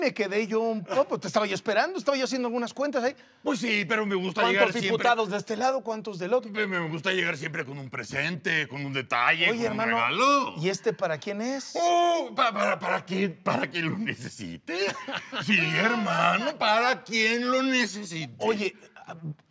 me quedé yo un ah. poco. Te estaba yo esperando, estaba yo haciendo algunas cuentas ahí. Pues sí, pero me gusta llegar siempre. ¿Cuántos diputados de este lado, cuántos del otro? Me gusta llegar siempre con un presente, con un detalle, con un regalo. ¿Y este para quién es? Oh, para, para, para, quien, para lo necesite. sí, hermano, para quien lo necesite. Oye,